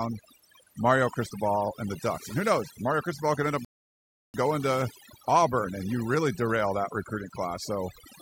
Mario Cristobal and the Ducks, and who knows, Mario Cristobal could end up going to Auburn, and you really derail that recruiting class. So